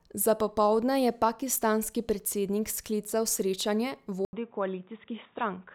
Za popoldne je pakistanski predsednik sklical srečanje vodij koalicijskih strank.